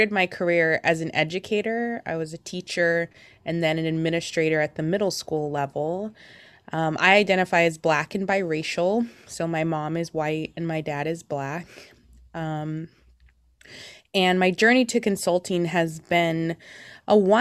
my career as an educator, I was a teacher and then an administrator at the middle school level. Um, I identify as black and biracial. So my mom is white and my dad is black. Um, and my journey to consulting has been a